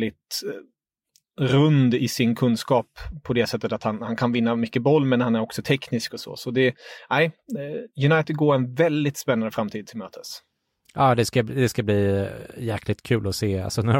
väldigt eh, rund i sin kunskap på det sättet att han, han kan vinna mycket boll men han är också teknisk och så. Så det, nej, eh, United går en väldigt spännande framtid till mötes. Ja, det ska, det ska bli jäkligt kul att se. Alltså nu har